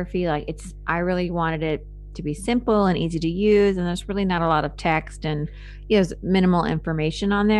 like it's, I really wanted it to be simple and easy to use. And there's really not a lot of text and you know, minimal information on there